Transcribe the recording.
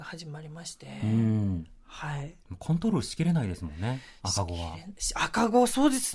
が始まりまして、はい。コントロールしきれないですもんね、赤子は。赤子、そうです